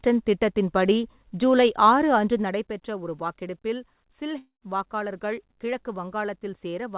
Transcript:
திட்டத்தின்படி, ஜூலை ஆறு அன்று நடைபெற்ற ஒரு வாக்கெடுப்பில் சில்ஹெட் வாக்காளர்கள் கிழக்கு வங்காளத்தில் சேர